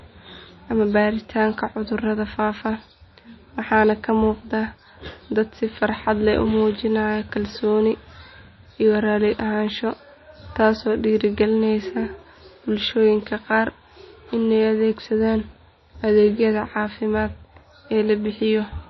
ama baaritaanka cudurrada faafa waxaana ka muuqda dad si farxad leh u muujinaya kalsooni iyo raalli ahaansho taasoo dhiirrigelinaysa bulshooyinka qaar in ay adeegsadaan adeegyada caafimaad ee la bixiyo.